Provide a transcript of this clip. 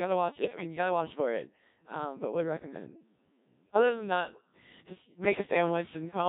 gotta watch it. I mean, you gotta watch for it. Um, but would recommend. Other than that, just make a sandwich and call